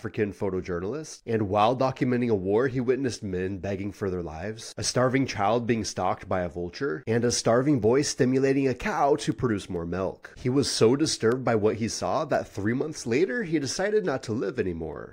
African photojournalist, and while documenting a war, he witnessed men begging for their lives, a starving child being stalked by a vulture, and a starving boy stimulating a cow to produce more milk. He was so disturbed by what he saw that three months later, he decided not to live anymore.